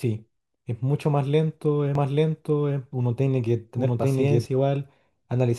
sí, es mucho más lento, eh, uno tiene que tener paciencia igual, analizar